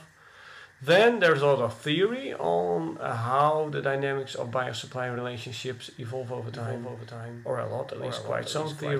Then there's a lot of theory on uh, how the dynamics of buyer-supplier relationships evolve over time or a lot, at least quite some theory.